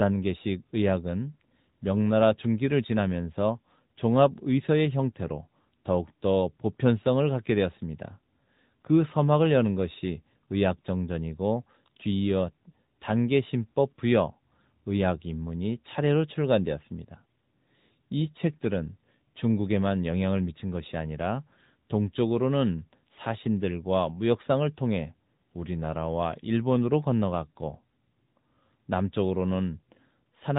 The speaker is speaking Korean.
주단계식 의학은 명나라 중기를 지나면서 종합의서의 형태로 더욱더 보편성을 갖게 되었습니다. 그 서막을 여는 것이 의학정전이고 뒤이어 단계신법 부여, 의학인문이 차례로 출간되었습니다. 이 책들은 중국에만 영향을 미친 것이 아니라 동쪽으로는 사신들과 무역상을 통해 우리나라와 일본으로 건너갔고 남쪽으로는